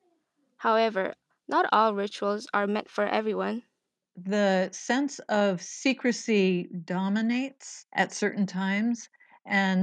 However, not all rituals are meant for everyone the sense of secrecy dominates at certain times and